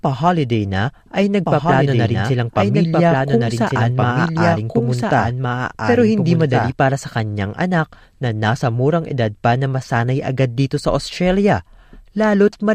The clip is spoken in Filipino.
pa-holiday na ay nagpaplano na rin silang pamilya kung saan maaaring pumunta. Pero hindi madali para sa kanyang anak na nasa murang edad pa na masanay agad dito sa Australia, lalo't